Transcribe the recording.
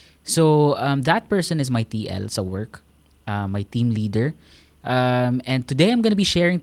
So um, that person is my TL sa work, uh, my team leader. Um, and today I'm going to be sharing